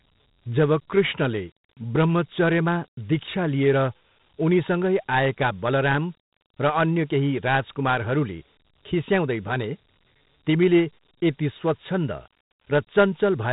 जब कृष्णले ब्रह्मचर्यमा दीक्षा लिए उनीसँगै आएका बलराम र अन्य केही राजकुमारहरूले खिस्याउँदै भने, तिमीले यति स्वच्छन्द र चञ्चल